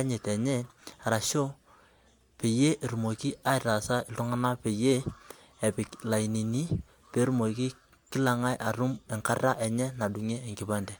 enkanyit enye orashu peyie etumoki aitaasa iltunganak peyie epik ilainini peyie etumuko Kila ngae enkata enye nadungie enkipante